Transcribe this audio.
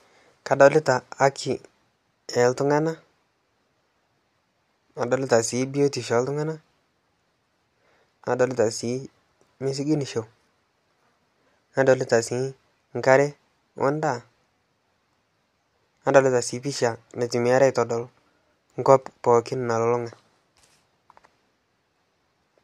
Kadolita haki ooltunganak, nadolita sii bietisho ooltunganak, nadolita sii misikinisho, nadoolta sii enkare wendaa, nadoolta sii pisha naitumiare aitodol enkop pookin nalulunga.